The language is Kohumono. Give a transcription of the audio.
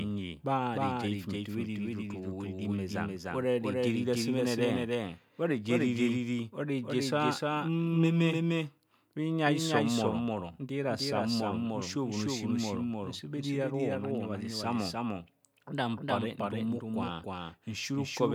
unyi bha rene a hifumelo bha erir tutu eriri ehumọ ẹzan, ora reje eriri a semene re. Bha reje eriri ora reje sa mmeme bhinya hiso mbhono nthii rasan mbhoro, nsi bhoven aosi mbhoro nse bha eriri aru nra nyi obhazi sam nta mpare nthum bhukwa, nsi